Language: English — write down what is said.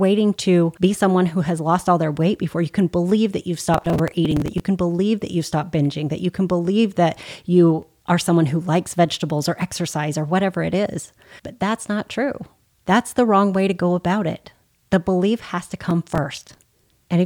waiting to be someone who has lost all their weight before you can believe that you've stopped overeating, that you can believe that you've stopped binging, that you can believe that you are someone who likes vegetables or exercise or whatever it is. But that's not true. That's the wrong way to go about it. The belief has to come first. And if